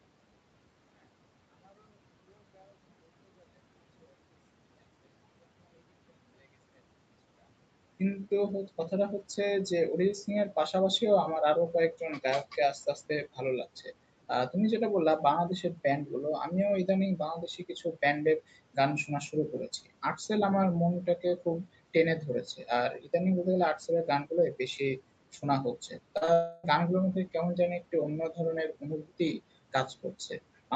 হ্যাঁ আমারও প্রিয় গায়ক বলতে গেলে হচ্ছে অরিজিৎ সিংই আছে আমরা তোমার এই দিক থেকে মিলে গেছে আর কি কিছুটা কিন্তু হ- কথাটা হচ্ছে যে অরিজিৎ সিং এর পাশাপাশিও আমার আরো কয়েকজন গায়ককে আস্তে আস্তে ভালো লাগছে আহ, তুমি যেটা বললা বাংলাদেশের ব্যান্ড গুলো আমিও ইদানিং বাংলাদেশি কিছু ব্যান্ডের গান শোনা শুরু করেছি আর্টসেল আমার মনটাকে খুব টেনে ধরেছে আর ইদানিং বলতে গেলে আর্টসেলের গানগুলো বেশি শোনা হচ্ছে তাদের গানগুলোর মধ্যে কেমন যেন একটি অন্য ধরনের অনুভূতি কাজ করছে